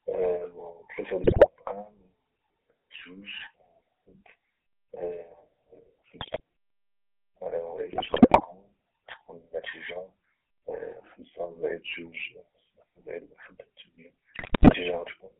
ثلاثه ديال الارقام واحد جوج خمسه الى جمعناهم وتكون النتيجه خمسه زائد جوج سبعه زائد واحد ثمانيه النتيجه غادي تكون